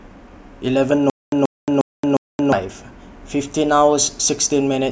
eleven five fifteen hours sixteen minutes